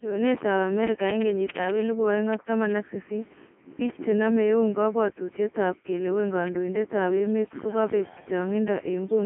Lewenetab Amerika 2018: biik che namee eun kabwatutiet ab kelewen kandointed ab emet kokabeek chang'inda en buunke